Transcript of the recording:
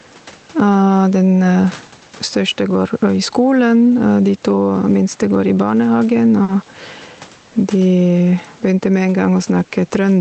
Den største går i skolen, og de to minste går i barnehagen, og de begynte med en gang å snakke trønder.